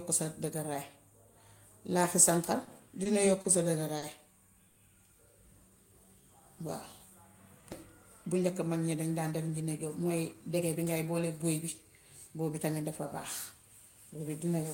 yokku sa dëgëraay, laax sànqal dina yokku sa dëgëraay waaw. Bu njëkk mag ñi dañ daan dem jëndi lool mooy dege bi ngay booleek buy bi. Boo bi tamit dafa baax. Boobu dina